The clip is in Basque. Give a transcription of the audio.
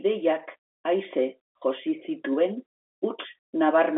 Ideiak aise josi zituen, huts nabarmenik